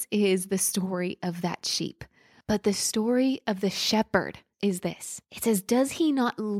is the story of that sheep. But the story of the shepherd is this it says, Does he not